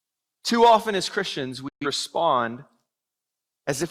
Too often as Christians, we respond as if we